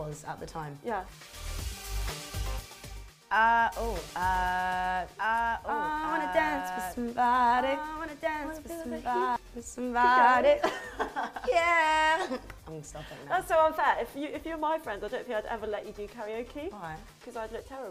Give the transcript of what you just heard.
was at the time. Yeah. Uh, oh, uh, I wanna dance with somebody. I wanna feel the heat with somebody. yeah. I'm stopping. Now. That's so unfair. If you if you're my friend, I don't think I'd ever let you do karaoke. Why? Because I'd look terrible.